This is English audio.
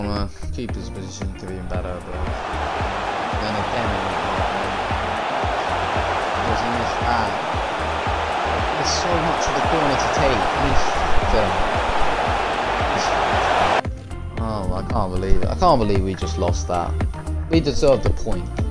Keeper's position could be better, but then again, there's enough that. There's so much of the corner to take, he's Oh, I can't believe it. I can't believe we just lost that. We deserved a point.